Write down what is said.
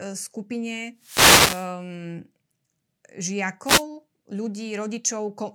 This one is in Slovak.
skupine um, žiakov, ľudí, rodičov, ko,